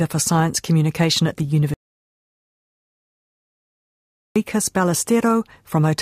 for Science Communication at the University Enriquez Ballestero from